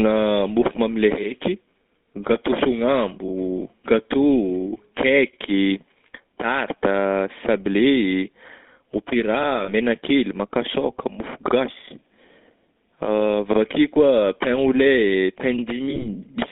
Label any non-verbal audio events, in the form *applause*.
karazagna mofo mamy le haiky gatô sognambo, gatô, cake ih, tarta, sablé, opera, megnakely, makasaoka, mofogasy *hesitation* avy akeo koa pain au lait, pain de mie,